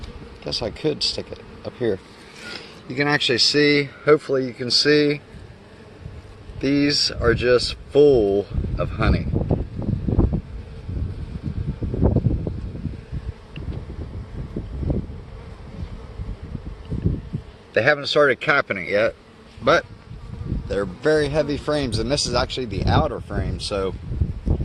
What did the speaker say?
guess I could stick it up here. You can actually see, hopefully you can see, these are just full of honey. They haven't started capping it yet, but they're very heavy frames and this is actually the outer frame, so